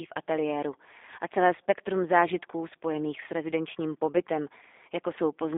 v ateliéru a celé spektrum zážitků spojených s rezidenčním pobytem, jako jsou